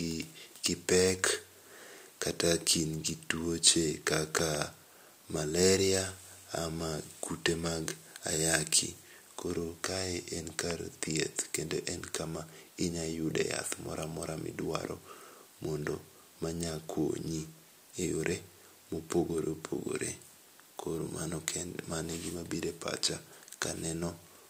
ki ipek kata ka in gi twoche kaka malaria, ama kute mag ayaki. Koro ka en kar thieth kendo en ka ma inya yude yath moro amora mi dwaro mondo ma nya konyi e yore mo opogore opogore. Koro mano kende mano e gi ma biro e pacha ka aneno